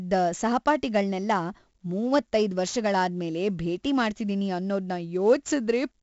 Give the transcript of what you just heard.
ಸಹಪಾಠಿಗಳ್ನೆಲ್ಲ ೩೫ ವರ್ಷಗಳಾದ್ಮೇಲೆ ಭೇಟಿ ಮಾಡ್ತಿದೀನಿ ಅನ್ನೋದ್ನ ಯೋಚ್ಸುದ್ರೇ